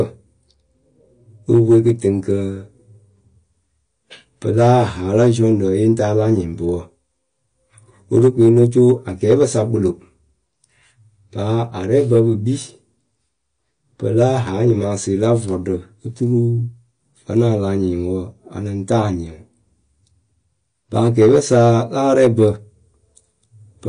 le epɨ we kɨtɨŋkǝ. pɨ láa haa lǝ ziɔrǝ yǝŋ taa la nyɩŋ pɨ wǝ. Worokoyǝ lo co akɛɛpǝ sa kpɨlo., Arɛɛbǝ pɨ kpii Pɨ láa haa nyɩmaasɩɩ la vɔɔɖǝ oturu vǝ́nɨ a la nyɩŋ ŋwɨ wɔɔ, a lɨŋ taa anyɩŋ ŋwɨ.,Ŋpɨ akɛɛpǝ sa la arɛɛbǝ pɨ